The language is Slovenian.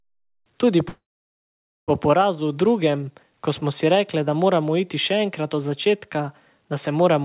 Tudi po porazu v drugem, ko smo si rekle, da moramo iti še enkrat od začetka, da se moramo